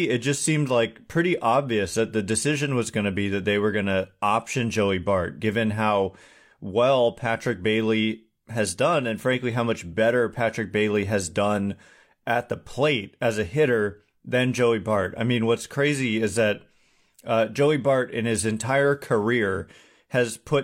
it just seemed like pretty obvious that the decision was going to be that they were going to option Joey Bart, given how well Patrick Bailey has done, and frankly, how much better Patrick Bailey has done at the plate as a hitter than Joey Bart. I mean, what's crazy is that uh, Joey Bart, in his entire career, has put